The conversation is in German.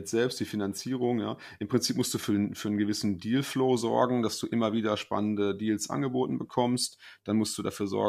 selbst, die Finanzierung, ja. Im Prinzip musst du für, für einen gewissen Dealflow sorgen, dass du immer wieder spannende Deals angeboten bekommst. Dann musst du dafür